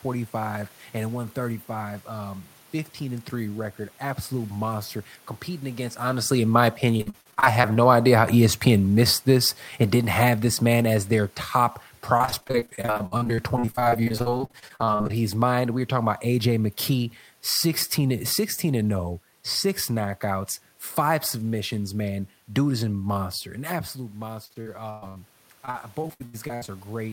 145 and 135. Um, 15 and 3 record, absolute monster, competing against, honestly, in my opinion, I have no idea how ESPN missed this and didn't have this man as their top prospect um, under 25 years old. Um, but he's mine. We were talking about AJ McKee, 16, 16 and 0 six knockouts, five submissions, man. Dude is a monster, an absolute monster. Um, uh, both of these guys are great.